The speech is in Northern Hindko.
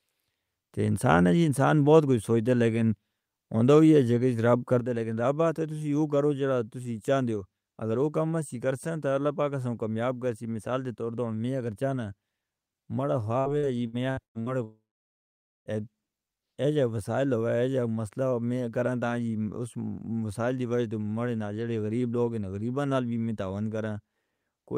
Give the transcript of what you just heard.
انسان بہت کچھ سوچتا لیکن ہوندا بھی ہے جگہ جرب کرتا لیکن رب بات ہے تسیح یوں کرو جو تسیح چاندے ہو۔ اگر وہ کامہ سی کرسان تاں اللہ پاک قسم کامیاب کرسی۔ مثال دے طور پر میں اگر چاندہ ہوں مارا خواب ہے یہ میہتہ مارگل ایجا وسائل ہوئے ایجا مسئلہ ہوئے، میں کران تاں جی اس مسئلے دی وجہ سے مارے نا جو غریب لوگ ہیں، غریبہ نال بھی میں تعاون کران، کوئی جو